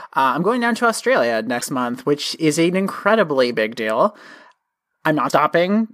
Uh, I'm going down to Australia next month, which is an incredibly big deal. I'm not stopping